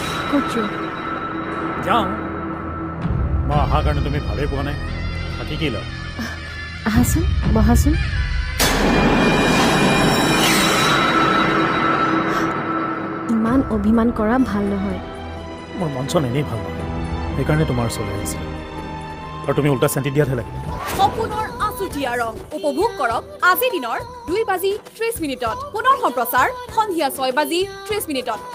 খোজো যাওঁ মই অহাৰ কাৰণে ভালেই পোৱা নাই আহাচোন বহাচোন ইমান অভিমান কৰা ভাল নহয় মোৰ মঞ্চন এনেই ভাল নহয় সেইকাৰণে তোমাৰ ওচৰলৈ আহিছিলোঁ আৰু তুমি উল্টা চেণ্টি দিয়াতহে লাগিব চুতীয়া ৰং উপভোগ কৰক আজি দিনৰ দুই বাজি ত্ৰিছ মিনিটত পুনৰ সম্প্ৰচাৰ সন্ধিয়া ছয় বাজি ত্ৰিছ মিনিটত